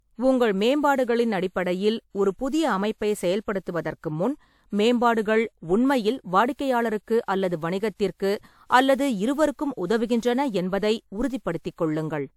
உங்கள் மேம்பாடுகளின் அடிப்படையில் ஒரு புதிய அமைப்பை செயல்படுத்துவதற்கு முன், மேம்பாடுகள் உண்மையில் வாடிக்கையாளருக்கு அல்லது வணிகத்திற்கு அல்லது இருவருக்கும் உதவுகின்றன என்பதை உறுதிப்படுத்திக் கொள்ளுங்கள்.